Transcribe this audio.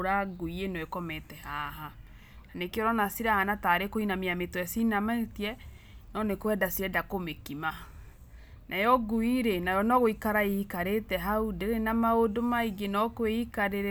ngui ĩno ĩkomete haha. Na nĩkĩo ũrona cihana tarĩ kũinamia mĩtwe ciinamĩtie no nĩkwenda cirenda kũmĩkima. Nayo ngui no gũikara ĩikarĩte hau ndĩrĩ na maũndũ maingĩ, No kũĩikarĩrĩra